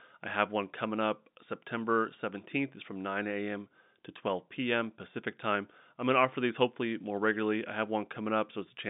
I have one coming up September 17th. It's from 9 a.m. to 12 p.m. Pacific time. I'm going to offer these hopefully more regularly. I have one coming up, so it's a chance